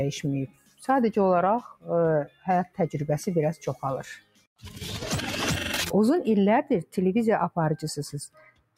dəyişməyib. Sadəcə olaraq ə, e, həyat təcrübəsi biraz çoxalır. Uzun illərdir televiziya aparıcısısınız